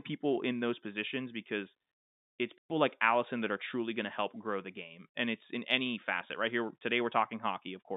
people in those positions because it's people like Alison that are truly going to help grow the game, and it's in any facet. Right here today, we're talking hockey, of